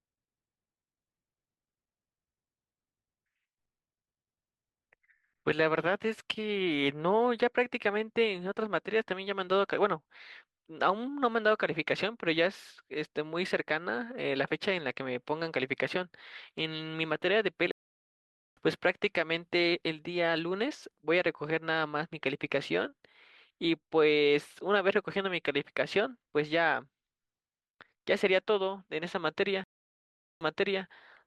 Pues la verdad es que no, ya prácticamente en otras materias también ya me han dado, ca- bueno, aún no me han dado calificación, pero ya es este, muy cercana eh, la fecha en la que me pongan calificación. En mi materia de PLCs, pues prácticamente el día lunes voy a recoger nada más mi calificación Y pues una vez recogiendo mi calificación, pues ya, ya sería todo en esa materia.